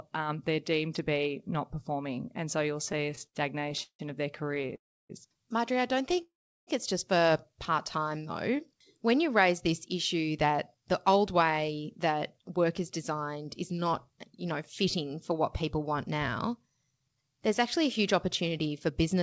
um, they're deemed to be not performing. And so you'll see a stagnation of their careers. Marjorie, I don't think it's just for part time though. When you raise this issue that the old way that work is designed is not, you know, fitting for what people want now, there's actually a huge opportunity for